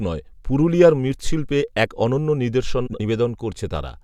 নয়, পুরুলিয়ার মৃ্ৎশিল্পের এক অনন্য নির্দশন নিবেদন করছে তারা